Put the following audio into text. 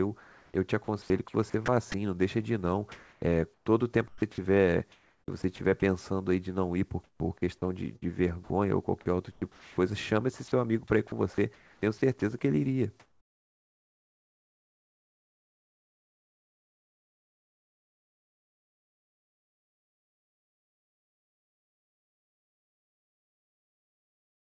eu, eu te aconselho que você vá sim, não deixa de ir não. Eh, todo o tempo que você tiver, que você tiver pensando aí de não ir por, por questão de, de vergonha ou qualquer outro tipo de coisa, chama esse seu amigo para ir com você. Tenho certeza que ele iria.